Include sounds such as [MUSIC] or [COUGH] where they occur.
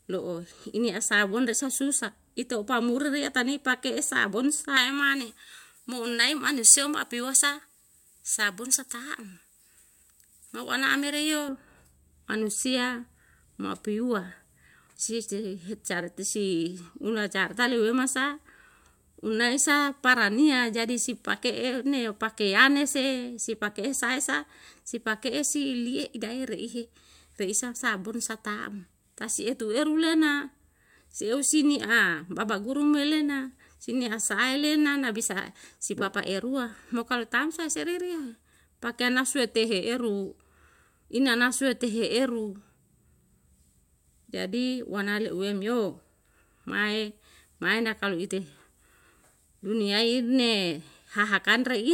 lo'o ini a sabun re sa susah ita upa muriri atani pake'e sabon sae mane mo una e manusia mo api uwa sa sabon sa taa'm mau ana amereio manusia mo api uwa sisi [UNINTELLIGIBLE] le uwe ma sa una esa para nia jadi si pake'e ni o pakeane se si pake'e sae sa si pake'e si lie ida ere ihi rei sa sabun sa taa'm tasi etu eru le na si eu si ni a baba guru melena si ni asa ae lena na bisa sipapa erua mo kalu tam sa seririo pakean na sue tehe eru ina ana sue tehe eru jadi wana le uem yo mae mae na kalo ite dunia ine haha kan